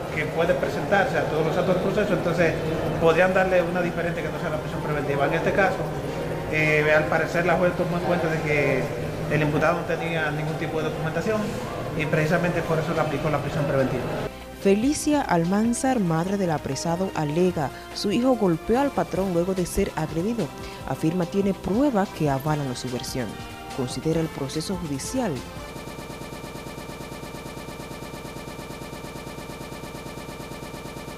que puede presentarse a todos los actos del proceso, entonces podrían darle una diferente que no sea la prisión preventiva. En este caso, eh, al parecer la juez tomó en cuenta de que el imputado no tenía ningún tipo de documentación y precisamente por eso le aplicó la prisión preventiva. Felicia Almanzar, madre del apresado, alega su hijo golpeó al patrón luego de ser agredido. Afirma tiene pruebas que avalan su versión. Considera el proceso judicial